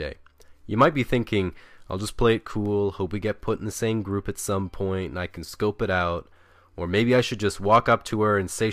day? You might be thinking, I'll just play it cool, hope we get put in the same group at some point and I can scope it out. Or maybe I should just walk up to her and say